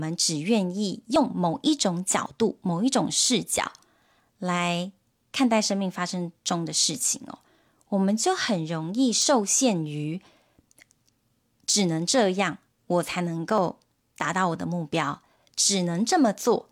们只愿意用某一种角度、某一种视角来看待生命发生中的事情哦。我们就很容易受限于只能这样，我才能够达到我的目标；只能这么做，